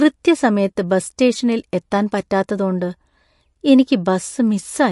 കൃത്യസമയത്ത് ബസ് സ്റ്റേഷനിൽ എത്താൻ പറ്റാത്തതോണ്ട് എനിക്ക് ബസ് മിസ് ആയി